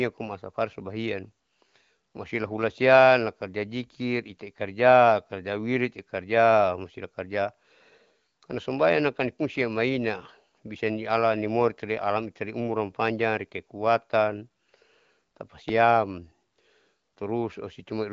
koa asapa subahian masela hulasian lakadia zikir, itai karja, karja wiritte karja musila karja kansumbaian nakani pusian namaina bisa nialan nimori terealan itere umuran panjang rikekuatan tapasiam. Terus ose cuma